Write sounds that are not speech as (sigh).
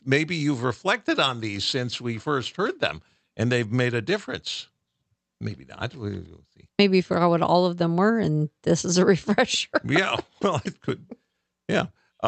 maybe you've reflected on these since we first heard them and they've made a difference. Maybe not. We'll, see. Maybe you forgot what all of them were, and this is a (laughs) refresher. yeah. (laughs) Well, it could. Yeah.